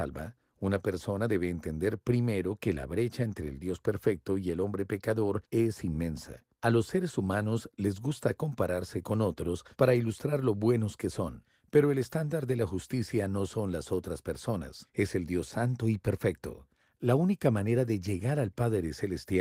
salva, una persona debe entender primero que la brecha entre el Dios perfecto y el hombre pecador es inmensa. A los seres humanos les gusta compararse con otros para ilustrar lo buenos que son, pero el estándar de la justicia no son las otras personas, es el Dios santo y perfecto. La única manera de llegar al Padre Celestial